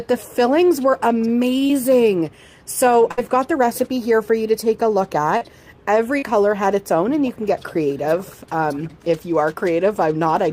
the fillings were amazing. So I've got the recipe here for you to take a look at. Every color had its own and you can get creative. Um, if you are creative, I'm not, I